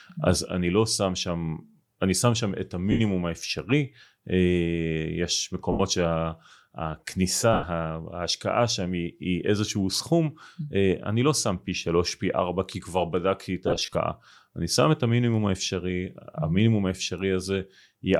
אז אני לא שם שם, אני שם שם את המינימום האפשרי. אה, יש מקומות שה... הכניסה, ההשקעה שם היא, היא איזשהו סכום, אני לא שם פי שלוש, פי ארבע, כי כבר בדקתי את ההשקעה. אני שם את המינימום האפשרי, המינימום האפשרי הזה